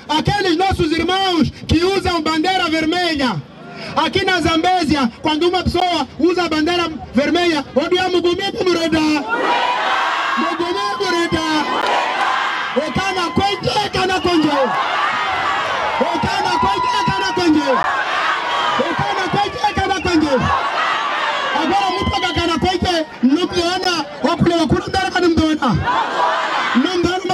aqueles nossos irmãos que usam bandeira vermelha. Aqui na Zambésia, quando uma pessoa usa a bandeira vermelha, onde é Mugumi Mureda? Mugumi cana Okana Konje, Kana Konje! Okana Konje, Kana Ljubljana opulwa kurundara kanumdona numdona